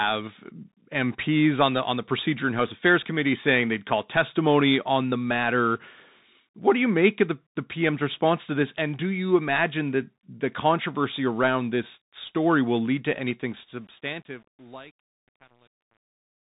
have MPs on the on the Procedure and House Affairs Committee saying they'd call testimony on the matter. What do you make of the, the PM's response to this? And do you imagine that the controversy around this story will lead to anything substantive like the kind of legislation